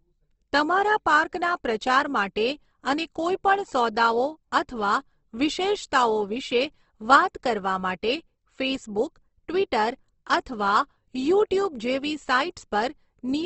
તમારા પાર્કના પ્રચાર માટે અને કોઈ પણ સોદાઓ અથવા વિશેષતાઓ વિશે વાત કરવા માટે ફેસબુક, ટ્વિટર અથવા યુટ્યુબ જેવી સાઇટ્સ પર